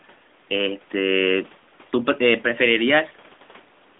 este, ¿tú pre- eh, preferirías